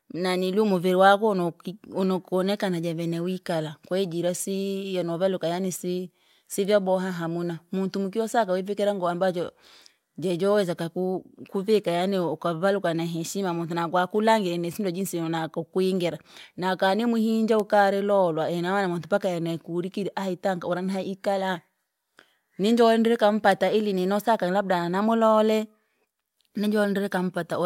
Naniluu muviri waku nuki nokonekana javene wikala. Kwahiyo jirasii yonavaluka yani si- sivyaboha hamuna, muntu muki yosaka wivikire ngoo ambajo, jejoweza kukuu kuvika yaani ukavaluka na heshima muntu nakwaa kulangire nisindwe jinsi una kukwingira, na kanimuhinja ukari lolwa inamaana muntu mpaka ene kurikirirya ahi tanka ura ni hii ikala, ninjoli ndiri kampata ile ninosaka labda namulole, nijoli ndiri kampata